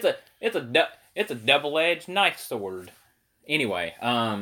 a it's a du- it's a double edged knife sword. Anyway, um,